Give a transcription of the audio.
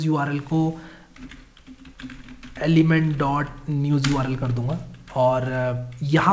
you को element dot news U कर दूँगा और यहाँ